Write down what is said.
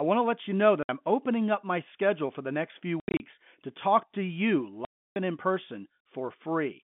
want to let you know that I'm opening up my schedule for the next few weeks to talk to you live and in person for free.